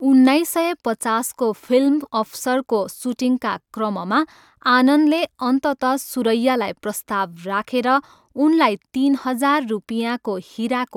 उन्नाइस सय पचासको फिल्म अफसरको सुटिङका क्रममा आनन्दले अन्तत सुरैयालाई प्रस्ताव राखेर उनलाई तिन हजार रुपियाँको हिराको